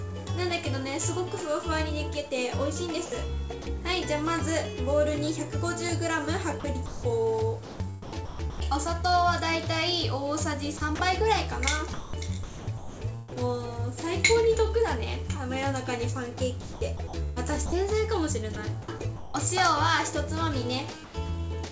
なんだけどね、すごくふわふわにできて美味しいんです。じゃあまずボウルに 150g 薄力粉お砂糖はだいたい大さじ3杯ぐらいかなもう最高に得だね真夜中にパンケーキって私天才かもしれないお塩は一つまみね